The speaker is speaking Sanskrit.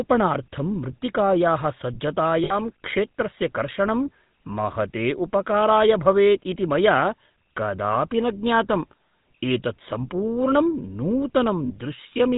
रोपणार्थं मृत्तिकायाः सज्जतायां क्षेत्रस्य कर्षणं महते उपकाराय भवेत् इति मया कदापि न ज्ञातम्। एतत् सम्पूर्णं नूतनं दृश्यमिव